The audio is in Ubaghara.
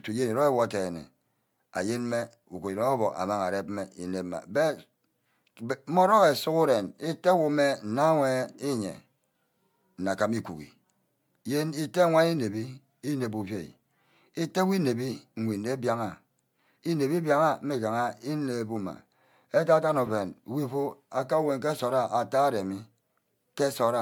îrom wor denne ayenme uguru ire-wor orbuck amang arep mme beh. mmorock sughuren ite yen mma awe iye nna gama iguhe. yen itte wani înepbí îne uvai. itte wor nepbi ngu ínep mbíaha wor ínep mbiaha mmigaha inep wuma adan-dane oven wufu aka wen ke nsort aya atte aremi ke nsort ha